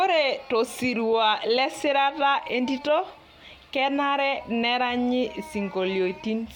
Ore tosirua lesirata entito, kenare neranyi sinkoliotin